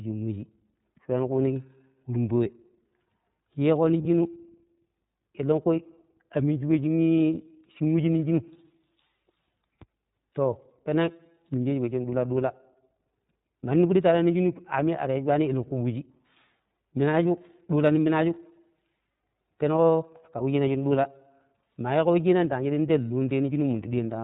shin wuchi shura kwini rimbo we. shi weƙo nog shinu ƙeleƙu a minjiiwe shin wuci nog shinum, to peneg minjeshu we shin ɗula-ɗula, madi piɗi ta warani nog shinu aamia iya swanim ƙelanku yeii wuci, minashu ɗula nog minashu penƙo shishe shu we shin ɗula, ma yiƙo chinaa ndang shaɗi luun ta yeimundi ɗerota yu